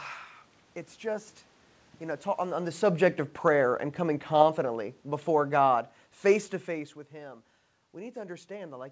it's just, you know, on, on the subject of prayer and coming confidently before God, face to face with Him we need to understand that, like